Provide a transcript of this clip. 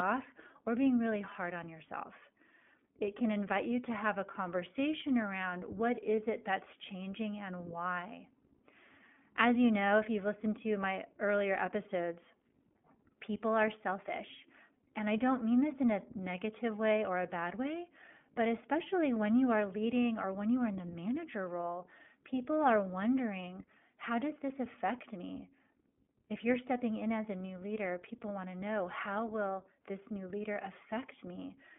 off or being really hard on yourself. It can invite you to have a conversation around what is it that's changing and why. As you know, if you've listened to my earlier episodes, people are selfish. And I don't mean this in a negative way or a bad way, but especially when you are leading or when you are in the manager role, people are wondering, how does this affect me? if you're stepping in as a new leader, people want to know how will this new leader affect me?